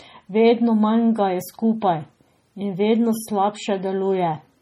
Vedno manj ga je skupaj in vedno slabše deluje.